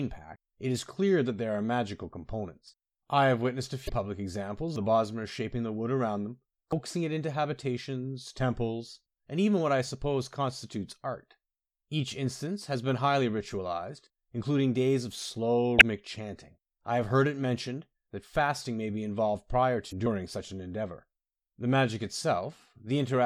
Pact, it is clear that there are magical components. I have witnessed a few public examples the Bosmer shaping the wood around them, coaxing it into habitations, temples, and even what I suppose constitutes art. Each instance has been highly ritualized, including days of slow rhythmic chanting. I have heard it mentioned that fasting may be involved prior and during such an endeavor. The magic itself, the interaction